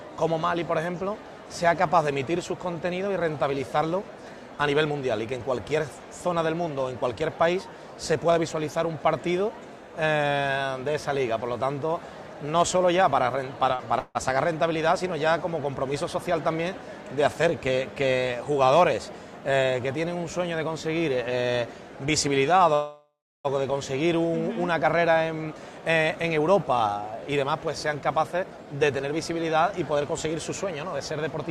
como Mali, por ejemplo, sea capaz de emitir sus contenidos y rentabilizarlo... a nivel mundial y que en cualquier zona del mundo, en cualquier país, se pueda visualizar un partido eh, de esa liga. Por lo tanto, no solo ya para, para, sacar rentabilidad, sino ya como compromiso social también de hacer que, jugadores eh, que tienen un sueño de conseguir eh, visibilidad o de conseguir una carrera en, Europa y demás, pues sean capaces de tener visibilidad y poder conseguir su sueño, ¿no? de ser deportistas